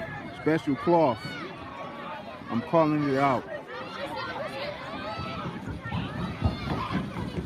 special cloth. I'm calling it out.